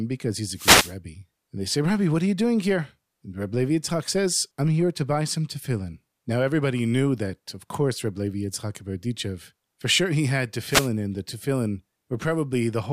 him because he's a great Rebbe. And they say, Rebbe, what are you doing here? And Reb Levi Yitzchak says, I'm here to buy some tefillin. Now, everybody knew that, of course, Reb Levi Yitzchak Berdichev, for sure he had tefillin, and the tefillin were probably the